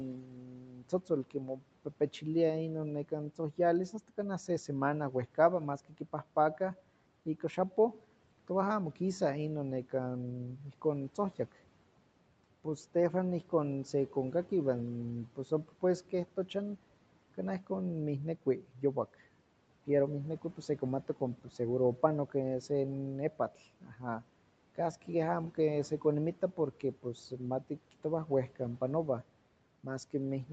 intzotzol kimopepechilia inon nekan tzohyalis asta kanah se semana wehkawa maski kipahpakah ika xapoh, kihtowah amo kisa inon nekan ihkon tzohyak, pus tehwan ihkon sekonkaki iwan pus ompa pues keh tochan kanah ihkon mihnekui ypwak, wieroh mihnekui pus sekonmatok ompa seguro ompanok se n epatl, aha, kaskeh amo ke sekoinmitta porque pues mati kihtowa wehkan panowah, maski mihnekui